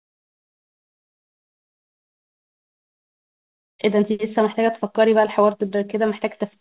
ايه ده انت لسه محتاجه تفكري بقى الحوار ده كده محتاج